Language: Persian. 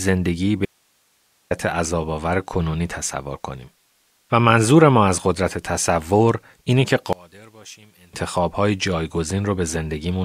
زندگی وضعیت عذابآور کنونی تصور کنیم. و منظور ما از قدرت تصور اینه که قادر باشیم انتخابهای جایگزین رو به زندگیمون